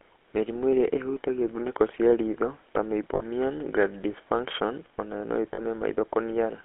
Mĩrimũ ĩrĩa ĩhutagia ngunĩko ya riitho, ta meibomian gland dysfunction, o nayo no ĩtũme maitho kũniara.